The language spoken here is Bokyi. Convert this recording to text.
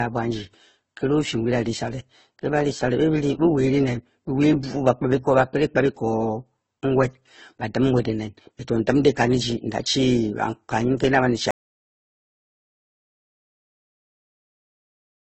bian nwed me dem